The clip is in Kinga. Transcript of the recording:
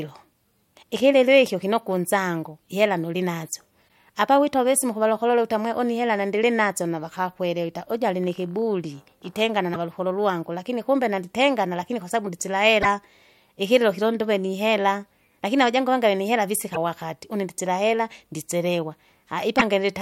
ikilili ikyo kinokwa unsango, ihera mulinasyo, apa witowa isimo kuwalokolola uta mwe une ihera nandilinasyo navakakwelewi ita uju alinikiburi, itengana na valokolo lwangu, lakini kumbe nanditengana lakini kwasabu ndisila hera. Ikililo kilonda uve nihera, lakini avajangu avangi valinihera visika kwawakati, une nditsila hera nditselewa, aaha! ipange